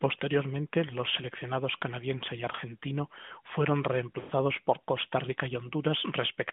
Posteriormente los seleccionados canadiense y argentino fueron reemplazados por Costa Rica y Honduras,